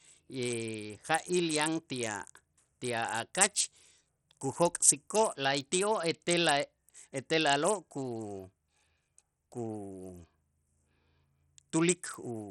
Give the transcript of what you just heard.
ja'il yan ti a' ti a' akach kujok'sikoo' la'ayti'oo' etel la etel a'lo' ku- kutulik u-